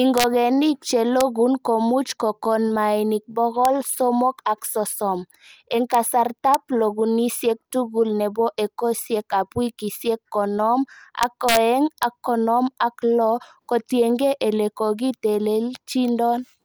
Ingogenik che loguk komuch kokon mainik bogol somok ak sosom, en kasartab logunisiet tugul nebo ekosiek ab wikisiek konoom ak oeng ak konoom ak loo kotienge ele kokitelelchindon.